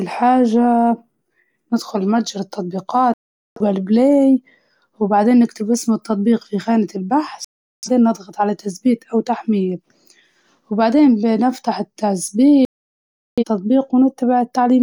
شي بتفتح متجر التطبيقات كان جوجل بلاي أو أبل ستور، بعدين تبحث عن البرنامج اللي تبيه باستخدام شريط البحث، ليك النتيجة إضغط على تثبيت أو تحميل، وإستنى لغاية ما ينتهي التحميل البرنامج واستخدمه.